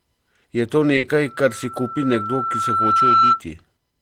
Je to nekaj, kar si kupi nekdo, ki se hoče ubiti?